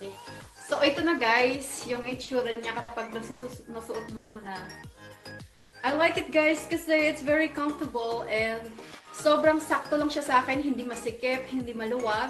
So, ito na guys, yung itsura niya kapag nasus nasuot mo na. I like it guys kasi it's very comfortable and sobrang sakto lang siya sa akin. Hindi masikip, hindi maluwag.